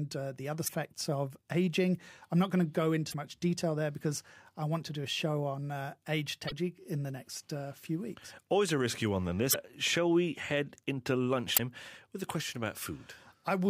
uh, the other effects of aging. I'm not going to go into much detail there because I want to do a show on uh, age technology in the next uh, few weeks. Always a risky one, than this. shall we head into lunchtime with a question about food? I will